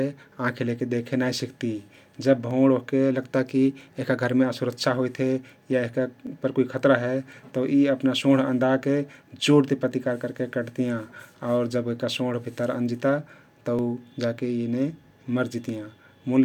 आँखी लैके देखे नाई सक्ती । जब भँउर ओहके लग्ता की यहका घरमे असुरक्षा होइत हे या यहका उप्पर कुइ खतरा हे तउ यी अपना सोंढ अन्दाके जोरति प्रतिकार करके कटतियाँ आउ जब यहका सोंढ भित्तर अन्दजिता तउ जा के एने मरजितियाँ मुल